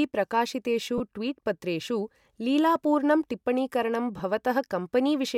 प्रकाशितेषु tweet पत्रेषु लीलापूर्णं टिप्पणीकरणं भवतः कम्पेनी